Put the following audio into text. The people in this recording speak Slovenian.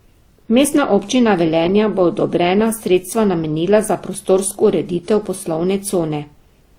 Mestna občina Velenje bo odobrena sredstva namenila za prostorsko ureditev poslovne cone.